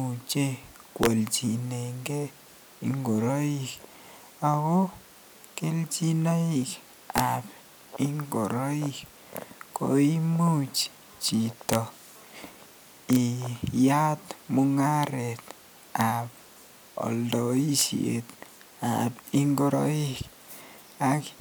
kwolchinenge ingoroik ak ko kelchinoikab ingoroik koimuch chito iyaat mungaretab oldoishetab ingoroik ak